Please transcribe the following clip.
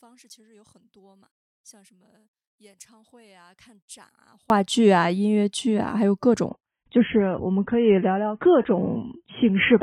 方式其实有很多嘛，像什么演唱会啊、看展啊、话剧啊、音乐剧啊，还有各种，就是我们可以聊聊各种形式